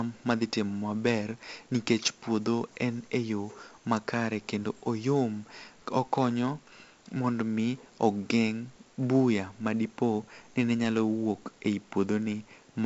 madhitimo maber nikech puodho en e yo makare kendo oyom okonyo mondo omi ogeng' buya madipo ni ne nyalo wuok e i puodhoni